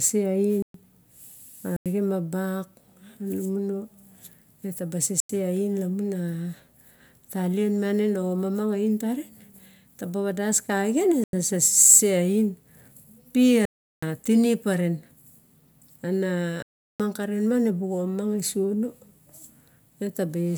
se oin arixe ma bak nulumuno. Ne taba vades kaxien ne sa sese oin, piana tinim paren. Ana amamang karen miang nebu omamang esion me. Na taba